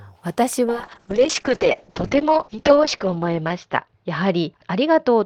私は嬉しくてとても愛おしく思えました、やはりありがとう